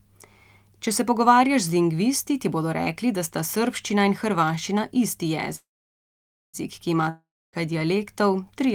Če se pogovarjaš z lingvisti, ti bodo rekli, da sta srbščina in hrvaščina isti jezik, ki imata nekaj dialektov, tri